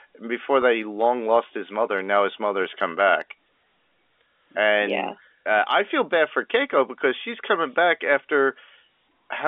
before that, he long lost his mother, and now his mother's come back. And yeah. uh, I feel bad for Keiko because she's coming back after how